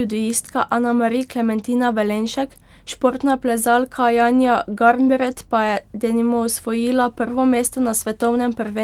judoistka Anamari Klementina Velenšek, športna plezalka Janja Garnbret pa je denimo osvojila prvo mesto na svetovnem